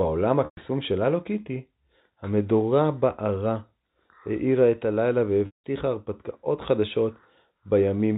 בעולם הקסום של הלו קיטי, המדורה בערה, האירה את הלילה והבטיחה הרפתקאות חדשות בימים